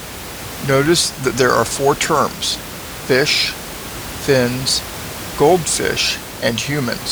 Notice that there are four terms: "fish", "fins", "goldfish" and "humans".